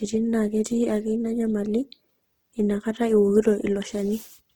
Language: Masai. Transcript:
katitin naa ketii ake ina nyamali inakata iwokito ilo shani.